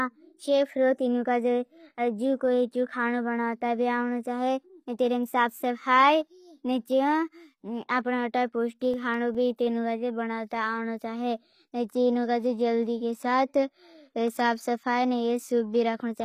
सेफ तीनों का जो खाना बनाते हैं। भी आना चाहिए। मित्र साफ सफाई में अपना पुष्टिकर बनाता आना चाहिए। जल्दी के साथ साफ सफाई में शुभ राखना।